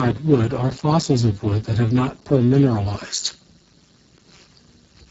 wood are fossils of wood that have not permineralized.